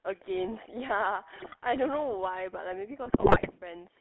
again ya I don't know why but I maybe cause all my friends